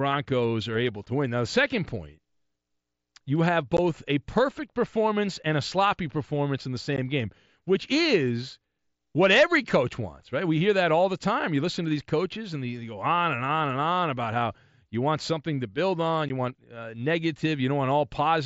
Broncos are able to win. Now, the second point you have both a perfect performance and a sloppy performance in the same game, which is what every coach wants, right? We hear that all the time. You listen to these coaches, and they go on and on and on about how you want something to build on, you want uh, negative, you don't want all positive,